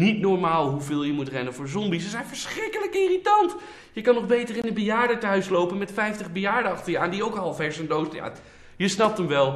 Niet normaal hoeveel je moet rennen voor zombies. Ze zijn verschrikkelijk irritant. Je kan nog beter in een bejaardentehuis lopen met 50 bejaarden achter je aan die ook half vers en doos. Ja, je snapt hem wel.